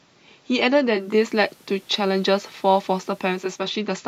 he added that this led to challenges for foster parents especially the start